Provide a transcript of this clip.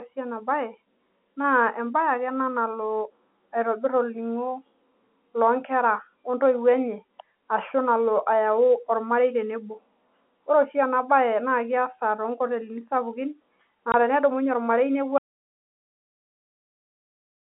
naa ebae ekane nalo aitobir oning'o loo inkera ontowuo enye ashu nalo ayau olmarei tenebo ore oshi ena baye naa keesa too inkoteli sapuki naa ketoni olmarei